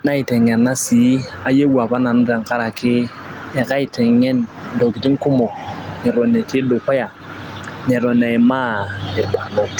naitengena sii ayieu apa nanu tenkaraki, ekaitengen intokitin kumok neton etii dukuya ,neton eimaa ilbarnot.